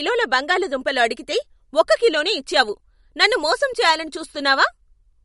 కిలోల బంగాళదుంపలు అడిగితే, ఒక్క కిలోనే ఇచ్చావు! నన్ను మోసం చేయాలని చూస్తున్నావా?